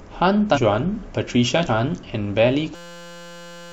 Han Tan Juan Patricia Chan and Balli